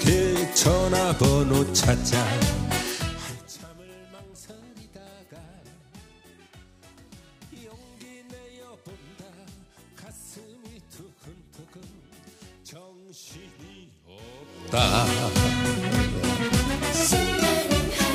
속에 전화번호 찾아 한참을 망설이다가 용기 내어 본다 가슴이 두근두근 정신이 없다